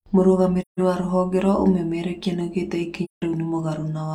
Mũrũgamĩrĩri wa rũhonge rwa ũmemerekia nĩaugĩte ikinya rĩu nĩ mũgarũ na